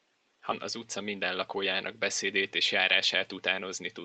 Hamarosan az utca minden lakójának beszédét és járását utánozni